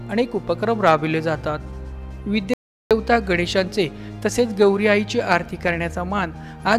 अनेक उपक्रम राबविले जातात विद्येची देवता गणेशांचे तसेच गौरी आईची आरती करण्याचा मान